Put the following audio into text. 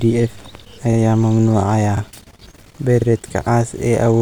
ayaa mamnuucaya Beret-ka cas ee